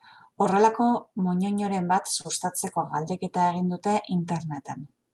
Horrelako moñoñoren bat sustatzeko galdeketa egin dute Interneten.